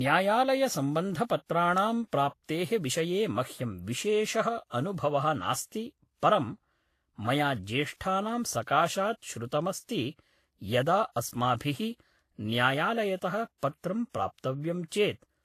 न्यायालयसम्बन्धपत्राणां प्राप्तेः विषये मह्यं विशेष अनुभव: नास्ति परं मया ज्येष्ठानां सकाशात् श्रुतमस्ति यदा अस्माभिः न्यायालयतः पत्रं प्राप्तव्यं चेत्